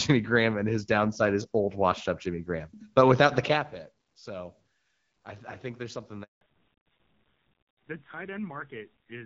Jimmy Graham and his downside is old washed up Jimmy Graham, but without the cap hit. So I, th- I think there's something there. The tight end market is